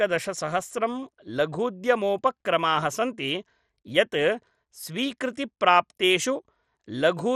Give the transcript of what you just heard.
लघूद्यमोपक्रमाः सन्ति, यत् स्वीकृतिप्राप्तेषु